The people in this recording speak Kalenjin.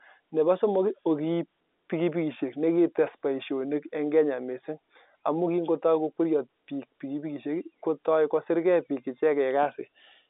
nebo somong kiib pikipikishek nekites baishonik